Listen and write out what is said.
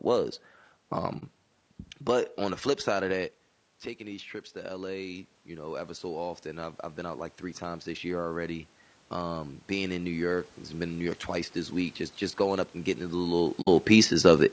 was um but on the flip side of that taking these trips to la you know ever so often i've, I've been out like three times this year already um being in new york it's been in new york twice this week just just going up and getting the little little pieces of it